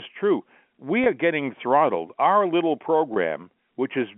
true. We are getting throttled. Our little program, which has